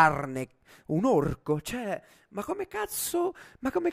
carne, un orco, cioè, ma come cazzo, ma come